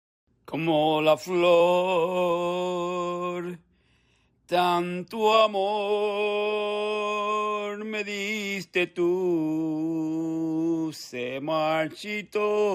Como la flor, tanto amor me diste tú, se marchito.